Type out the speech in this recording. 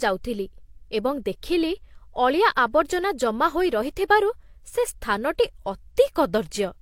ଯାଉଥିଲି ଏବଂ ଦେଖିଲି ଅଳିଆ ଆବର୍ଜନା ଜମା ହୋଇ ରହିଥିବାରୁ ସେ ସ୍ଥାନଟି ଅତି କଦର୍ଯ୍ୟ